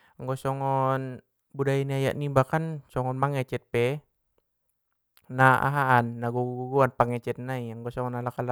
anggo songon budaya ni ayah niba kan, songon mangecek pe na aha an, na gogo gogoan pangecek nai anggo songon alak